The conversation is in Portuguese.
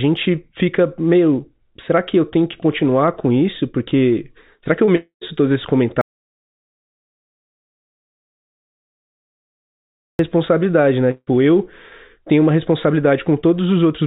gente fica meio. Será que eu tenho que continuar com isso? Porque. Será que eu mereço todos esses comentários responsabilidade, né? Tipo, eu tenho uma responsabilidade com todos os outros